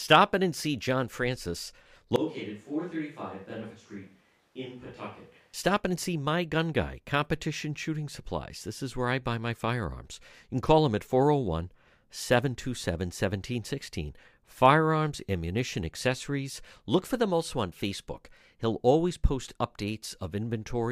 Stop in and see John Francis, located 435 Benefit Street in Pawtucket. Stop in and see My Gun Guy, Competition Shooting Supplies. This is where I buy my firearms. You can call him at 401- 727 1716. Firearms, ammunition, accessories. Look for them also on Facebook. He'll always post updates of inventory,